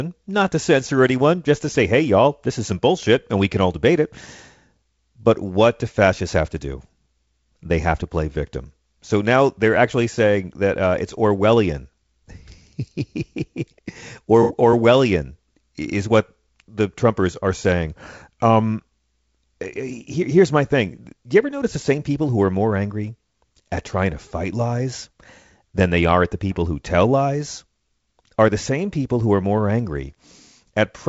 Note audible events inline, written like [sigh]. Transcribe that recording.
not to censor anyone, just to say, hey, y'all, this is some bullshit and we can all debate it. But what do fascists have to do? They have to play victim. So now they're actually saying that uh, it's Orwellian. [laughs] or Orwellian is what the Trumpers are saying. Um, here, here's my thing. Do you ever notice the same people who are more angry at trying to fight lies than they are at the people who tell lies? are the same people who are more angry at